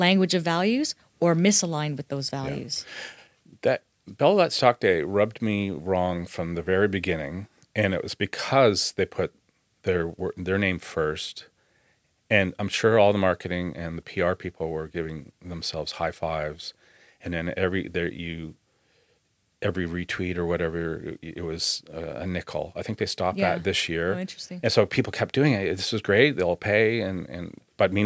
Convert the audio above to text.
language of values or misaligned with those values. Yeah. That Bell Let's Talk Day rubbed me wrong from the very beginning, and it was because they put their their name first, and I'm sure all the marketing and the PR people were giving themselves high fives, and then every there you every retweet or whatever it was a nickel i think they stopped yeah. that this year oh, interesting and so people kept doing it this was great they'll pay and and but